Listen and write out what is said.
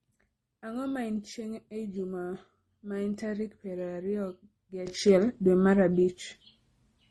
Ang'o ma en chieng' ei juma ma en tarik piero ariyo gi achiel dwe mar abich